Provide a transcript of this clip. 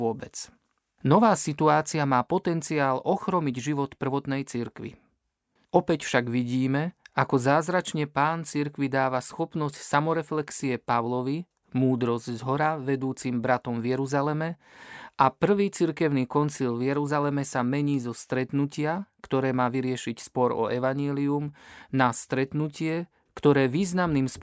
vôbec. Nová situácia má potenciál ochromiť život prvotnej cirkvy. Opäť však vidíme, ako zázračne pán cirkvi dáva schopnosť samoreflexie Pavlovi múdrosť z hora vedúcim bratom v Jeruzaleme a prvý cirkevný koncil v Jeruzaleme sa mení zo stretnutia, ktoré má vyriešiť spor o evanílium, na stretnutie, ktoré významným